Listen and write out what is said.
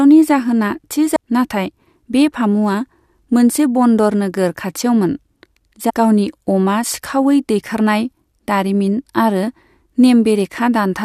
जाहोना थि नाथाय बे फामुआ मोनसे बन्दर नोगोर खाथियावमोन, गावनि अमा सिखावै दैखारनाय दारिमिन आरो नेम बेरेखा दानथारग्रा